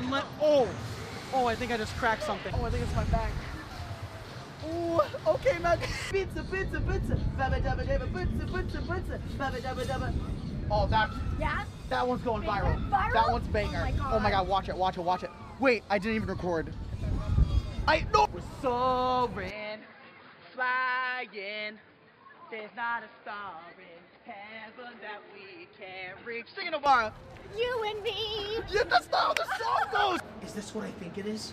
and let. Oh, oh, I think I just cracked something. Oh, I think it's my back. Oh, okay, man. Pizza, pizza, pizza. Baba dabba dabba, pizza, pizza, pizza. Baba dabba dabba. Oh, that. Yeah. That one's going viral. viral. That one's oh banger. Oh my, god. oh my god, watch it, watch it, watch it. Wait, I didn't even record. I no. We're soaring, flying. There's not a star in heaven that we can't reach. Sing it, Nobara. You and me. Yeah, that's not how the song goes. is this what I think it is?